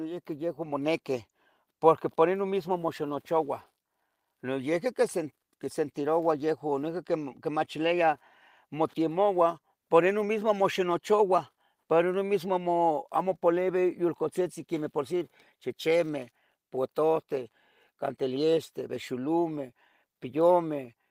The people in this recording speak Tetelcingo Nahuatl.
noihqui yehua moniquih, porque por ino mismo moxinochouah, niyihqui quisent, quisentirouah yehuan, niyihqui quimachiliah motemouah, por ino mismo moxinochouah, por ino mismo amo polibi yulcatzitzi, quemeh por decir chichimeh poitohteh, cantiliexteh, behxolumeh, piyumeh,